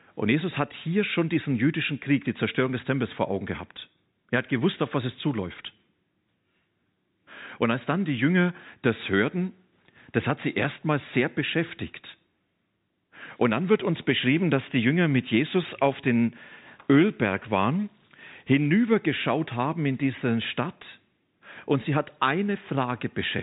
Und Jesus hat hier schon diesen jüdischen Krieg, die Zerstörung des Tempels vor Augen gehabt. Er hat gewusst, auf was es zuläuft. Und als dann die Jünger das hörten, das hat sie erstmal sehr beschäftigt. Und dann wird uns beschrieben, dass die Jünger mit Jesus auf den Ölberg waren, hinübergeschaut haben in diese Stadt und sie hat eine Frage